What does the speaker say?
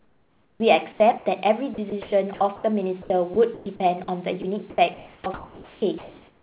we accept that every decision of the Minister would depend on the unique facts of each case